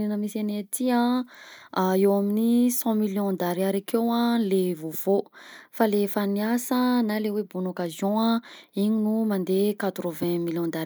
misy agnay aty an ah eo amin'ny cent million d'ariary akeo zany le vaovao fa le efa niasa na le hoe bonne occasion igny no mandeha quatre vingt million